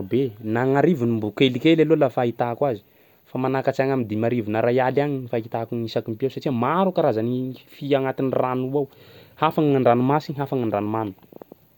marobe, na agn'arivony mbo kelikely aloha laha fahitako azy, fa manakatsy agny am'dimy arivo na ray aly agny ny fahitako ny isaky ny pia ao satsia maro karazan'ny fia agnatin'ny rano io ao, hafa gn'an-dranomasy, hafa gn'an-dranomamy.